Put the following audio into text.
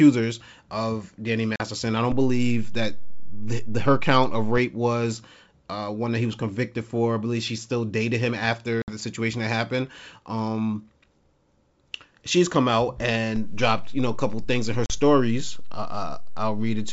accusers of Danny Masterson. I don't believe that the, the her count of rape was uh, one that he was convicted for. I believe she still dated him after the situation that happened. Um, she's come out and dropped you know a couple things in her stories. Uh, uh I'll read it